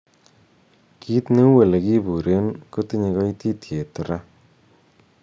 kiit neu olekiburen kotinye koititiet raa